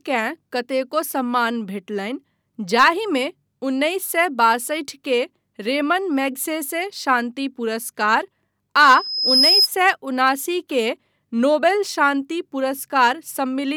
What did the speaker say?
कतेको सम्मान भेटलनि जाहिमे उन्नैस सए बासठि के रेमन मैग्सेसे शान्ति पुरस्कार आ उन्नैस सए उनासी के नोबेल शान्ति पुरस्कार सम्मिलित